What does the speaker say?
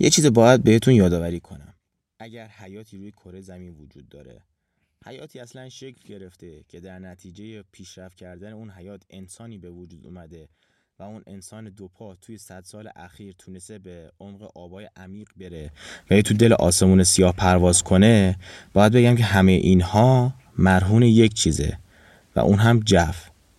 یه چیز باید بهتون یادآوری کنم اگر حیاتی روی کره زمین وجود داره حیاتی اصلا شکل گرفته که در نتیجه پیشرفت کردن اون حیات انسانی به وجود اومده و اون انسان دوپا توی صد سال اخیر تونسته به عمق آبای عمیق بره و تو دل آسمون سیاه پرواز کنه باید بگم که همه اینها مرهون یک چیزه و اون هم جف